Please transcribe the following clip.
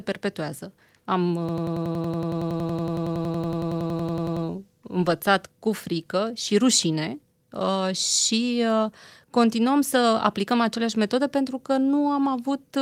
perpetuează. Am uh, învățat cu frică și rușine uh, și uh, continuăm să aplicăm aceleași metode pentru că nu am avut